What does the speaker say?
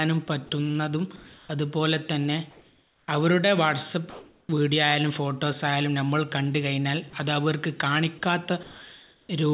പറ്റുന്നതും അതുപോലെ തന്നെ അവരുടെ വാട്സപ്പ് വീഡിയോ ആയാലും ഫോട്ടോസ് ആയാലും നമ്മൾ കണ്ടു കഴിഞ്ഞാൽ അത് അവർക്ക് കാണിക്കാത്ത